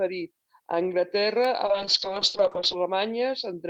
a Anglaterra abans que les tropes alemanyes